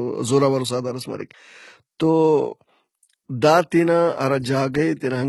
زوراورو سہدارس مریک۔ تو دا تینا ہرا جاگہ ئے تینا